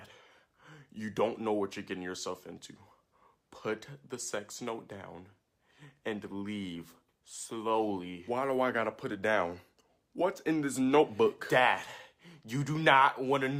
you don't know what you're getting yourself into put the sex note down and leave slowly. Why do I gotta put it down? What's in this notebook? Dad, you do not wanna